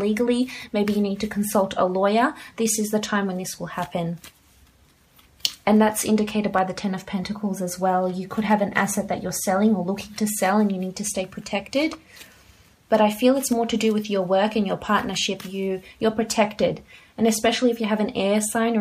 legally. Maybe you need to consult a lawyer. This is the time when this will happen and that's indicated by the Ten of Pentacles as well. You could have an asset that you're selling or looking to sell and you need to stay protected. But I feel it's more to do with your work and your partnership. You, you're protected. And especially if you have an air sign or